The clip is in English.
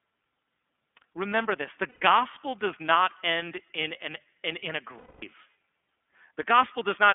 Remember this the gospel does not end in, an, in, in a grave. The gospel does not